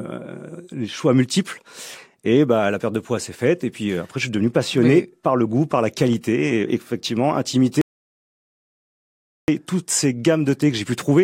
les choix multiples. Et bah, la perte de poids s'est faite. Et puis euh, après, je suis devenu passionné par le goût, par la qualité. Et effectivement, intimité toutes ces gammes de thé que j'ai pu trouver,